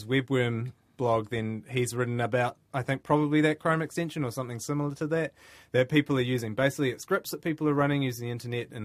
webworm blog, then he's written about, I think, probably that Chrome extension or something similar to that, that people are using. Basically, it's scripts that people are running using the internet in